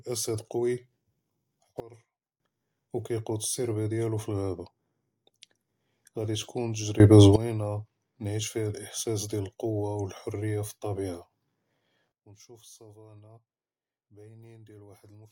אַלְאַסַד קְוִי חֻר וּכַיְקוּד אֶסְּרְבּ דִּיַאלוּ פֶּאלְעַאבָּה, גַ'אִי תְכוּן תַגְ'רִבַּה זְוִינָה נְעִיש פִיהָ אֶלְאִחְ'סַאס דִּיַאל אֶלְקֻוָּה וְאֶלְחְרִיַּה פֶּאלְטַבִּיעַה וּנְשׁוּף אֶסַּפַאנַא בְּעֵינֵין דִּיַאל וָאחֵד